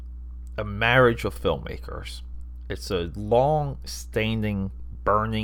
a marriage of filmmakers. It's a long standing burning